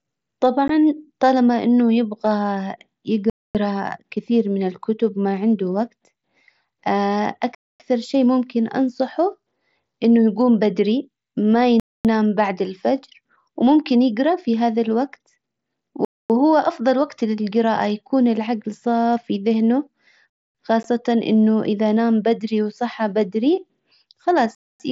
طبعا طالما انه يبغى يقرا كثير من الكتب ما عنده وقت اكثر شيء ممكن انصحه انه يجوم بدري ما ينام بعد الفجر وممكن يجرا في هذا الوقت وهو افضل وقت للجراءة يكون العقل صافي ذهنه خاصة انه اذا نام بدري وصحى بدري خلاص